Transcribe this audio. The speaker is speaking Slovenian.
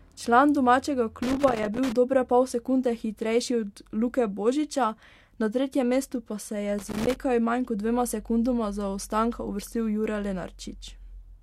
Član domačega kluba je bil dobre pol sekunde hitrejši od Luke Božiča, na tretje mesto pa se je z nekaj manj kot dvema sekundama zaostanka uvrstil Jure Lenarčič.